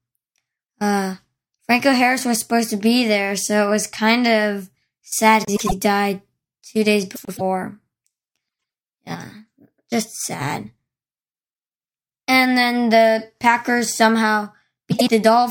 Uh, Franco Harris was supposed to be there, so it was kind of sad because he died two days before. Yeah, just sad. And then the Packers somehow beat the